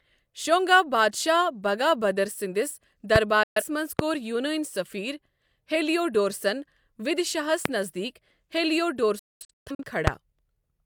شونگا بادشاہ بھگا بھدر سنٛدِس دربارس منٛز کوٚر یوٗنٲنی سفیر ہیلیوڈورسن وِدِشاہَس نزدیٖک ہیلیوڈورسُک تھَم کھڑا۔